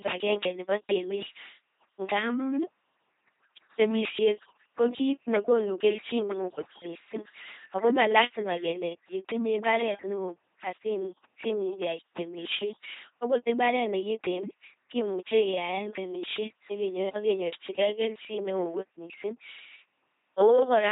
kipakengee neboo temik ngamun ii temishet ko kit nekonuu keljin missing ako malazima itinyee mbaret neo missing akot imbaret ne kitikin ii kemuchee keai temishek akenyorjike keljin missing